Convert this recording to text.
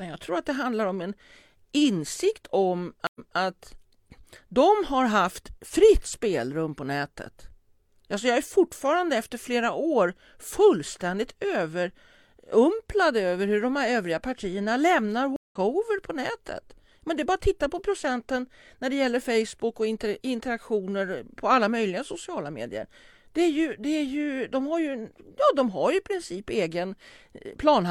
jag tror att det handlar om en insikt om att de har haft fritt spelrum på nätet. Alltså jag är fortfarande efter flera år fullständigt överumplad över hur de här övriga partierna lämnar walkover på nätet. Men det är bara att titta på procenten när det gäller Facebook och inter interaktioner på alla möjliga sociala medier. Det är ju, det är ju, de, har ju, ja, de har ju i princip egen eh, planhalva